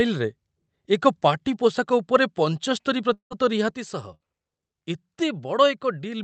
ଆଇଲ୍‌ରେ, ଏକ ପାର୍ଟି ପୋଷାକ ଉପରେ ୭୫% ରିହାତି ସହ ଏତେ ବଡ଼ ଏକ ଡିଲ୍‌ ମିଳିବ